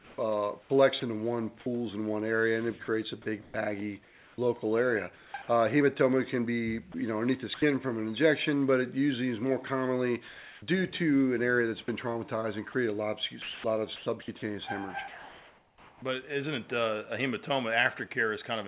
know, uh, collects into one, pools in one area, and it creates a big baggy local area. Uh, hematoma can be, you know, underneath the skin from an injection, but it usually is more commonly due to an area that's been traumatized and created a lot of, a lot of subcutaneous hemorrhage. But isn't it uh, a hematoma aftercare is kind of